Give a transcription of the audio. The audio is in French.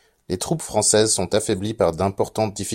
Les troupes françaises sont affaiblies par d'importantes